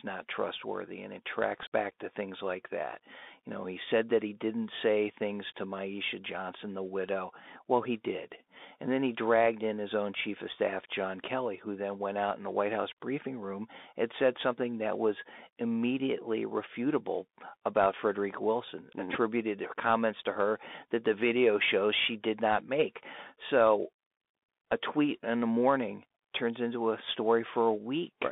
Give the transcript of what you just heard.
not trustworthy. And it tracks back to things like that. You know, he said that he didn't say things to Myeshia Johnson, the widow. Well, he did. And then he dragged in his own chief of staff, John Kelly, who then went out in the White House briefing room and said something that was immediately refutable about Frederick Wilson, mm-hmm. attributed comments to her that the video shows she did not make. So a tweet in the morning turns into a story for a week.